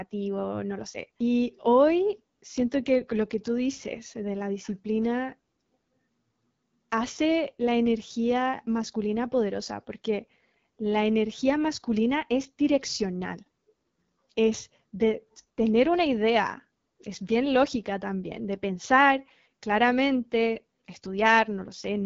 negativo, no lo sé. Y hoy siento que lo que tú dices de la disciplina hace la energía masculina poderosa, porque la energía masculina es direccional, es de tener una idea, es bien lógica también, de pensar claramente, estudiar, no lo sé,